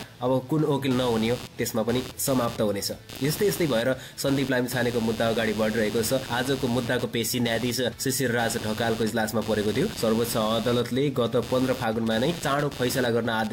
अब कुन वकिल नहुने हो त्यसमा पनि समाप्त हुनेछ यस्तै यस्तै भएर सन्दीप लामिछानेको मुद्दा अगाडि बढिरहेको छ आजको मुद्दाको पेशी न्यायाधीश शिशिर राज ढकालको इजलासमा परेको थियो सर्वोच्च अदालतले गत पन्ध्र फागुनमा नै चाँडो फैसला गर्न आदेश